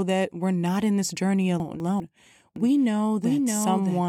that we're not in this journey alone. We know that someone,